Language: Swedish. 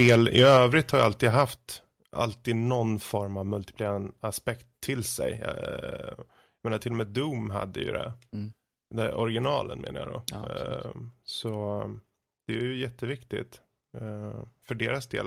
spel i övrigt har ju alltid haft alltid någon form av multiplayer aspekt till sig. Eh, jag menar, till och med Doom hade ju det. Mm. det originalen menar jag då. Ja, eh, så det är ju jätteviktigt. Eh, för deras del